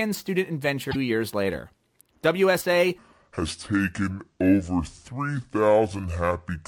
Student Adventures years later. WSA has taken over 3,000 happy